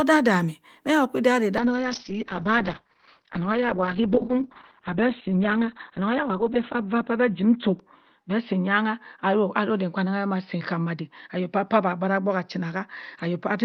odadami meh kwidah ray kah onongheya si abadah anongheya awoh kibohum abeh si nyangha onongheya awoh koh beh kah var jim tuh beh si nyangha ayo areh anongheya ali si nkamah ayo kah kpara abarofbok ddik achinaha ayo kpa